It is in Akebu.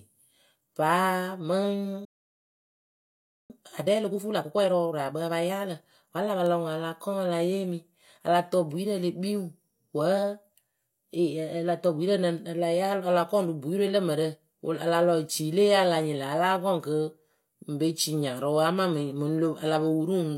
paa mɨŋ aɖɛ oloko fuu la kʊkɔɛ rɨ wɨraakpǝ apa yaalɨ wǝ a la pa lɔ ŋwɨ ala kɔŋ ale yemi ala tɔ bwiirǝ ele kpii ŋwɨ wǝ ala tɔ bwiirǝ a la yaalɨ ala kɔŋ rɨ bwiirɨwe lǝ mǝrɨ ala lɔ eci leeyee alanyɩŋ lala kɔŋ ŋwɨ kɨ ŋ be ci nyarʊwǝ amaa mɨŋ lo alopo wuru ŋwɨ